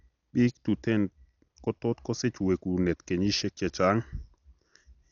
Biik tuten kotot kosich wekuneet kenyisiek chechang'